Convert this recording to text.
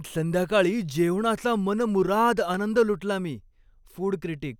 संध्याकाळी जेवणाचा मनमुराद आनंद लुटला मी. Food critic